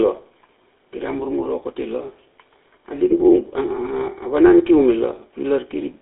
la, kira murmur okotela a vanan kium la. pi